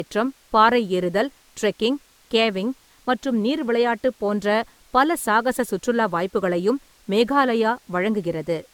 மலையேற்றம், பாறை ஏறுதல், ட்ரெக்கிங், கேவிங் மற்றும் நீர் விளையாட்டு போன்ற பல சாகச சுற்றுலா வாய்ப்புகளையும் மேகாலயா வழங்குகிறது.